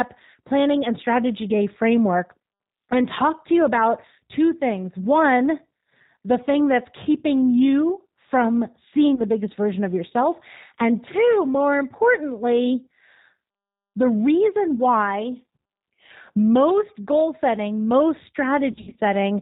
planning and strategy day framework and talk to you about two things. One, the thing that's keeping you from seeing the biggest version of yourself. And two, more importantly, the reason why most goal setting, most strategy setting